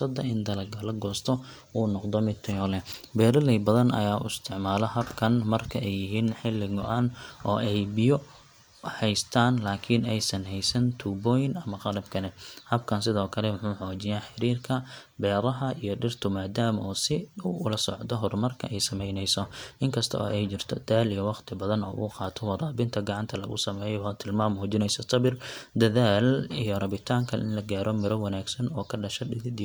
in dalagga la goosto uu noqdo mid tayo leh. Beeraley badan ayaa u isticmaala habkan marka ay yihiin xilli go'an oo ay biyo haystaan laakiin aysan haysan tuubooyin ama qalab kale. Habkan sidoo kale wuxuu xoojiyaa xiriirka beeralaha iyo dhirtu maadaama uu si dhow ula socda horumarka ay samayneyso. In kasta oo ay jirto daal iyo waqti badan oo uu qaato, waraabinta gacanta lagu sameeyo waa tilmaan muujinaysa sabir, dadaal, iyo rabitaanka in la gaadho miro wanaagsan oo ka dhasha dhidid iyo